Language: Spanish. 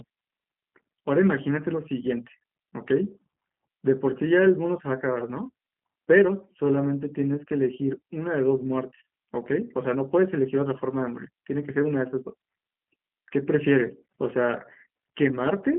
Ahora imagínate lo siguiente, ¿ok? De por sí ya el mundo se va a acabar, ¿no? Pero solamente tienes que elegir una de dos muertes, ¿ok? O sea, no puedes elegir otra forma de morir, tiene que ser una de esas dos. ¿Qué prefieres? O sea, quemarte